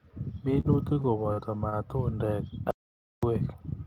Minutik koboto matundek ngwek.